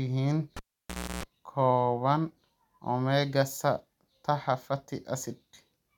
yihiin kooban omega-satax fatty acids.